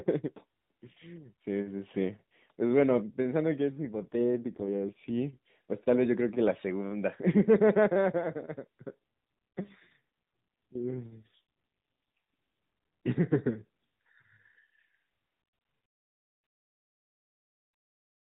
Sí, sí, sí. Pues bueno, pensando que es hipotético y así, pues tal vez yo creo que la segunda.